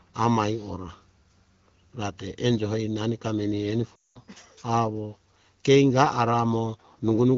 amai ora. Rate enjo hoi nane kameni enifo awo ke ingai ara amo ningo